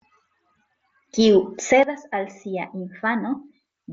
Kiu cedas al sia infano,